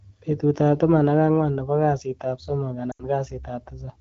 betut ab taman ak ang'wan nebo kasit ab somok anan kasit ab tisab